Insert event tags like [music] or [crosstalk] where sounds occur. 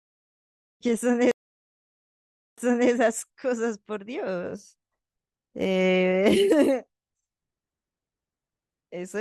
¿qué son esas cosas, por Dios? Eh, [laughs] eso